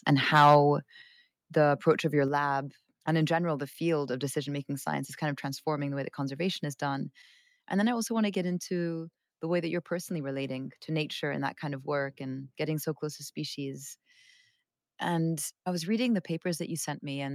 and how the approach of your lab and in general the field of decision making science is kind of transforming the way that conservation is done. And then I also want to get into the way that you're personally relating to nature and that kind of work and getting so close to species. And I was reading the papers that you sent me,